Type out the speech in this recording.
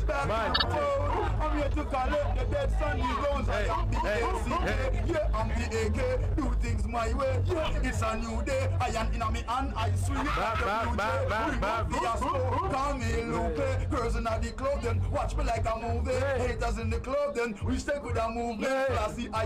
dead son these bones. Hey, I am the hey, hey. yeah, I'm the AK. Do things my way, yeah, it's a new day. I am in a me and I swing it. Back, back, back, back, back. Fiasco, call me Lupe. Girls in the club, then watch me like a movie. Haters in the club, then we stay with a movement. Classy high